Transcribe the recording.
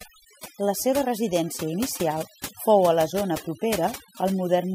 La seva residència inicial fou a la zona propera al modern